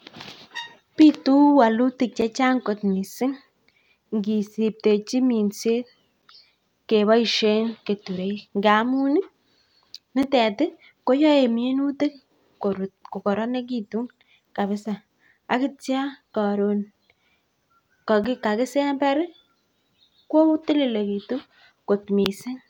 Bitu walutik chechang kot missing ingisiptechi minset keboishen namun nitet koyoe minutik korut kokoronekitun kabisa akityo koron kakisember ko tililekiyun kot missing